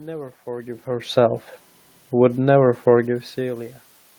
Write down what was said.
never forgive herself — would never forgive Celia.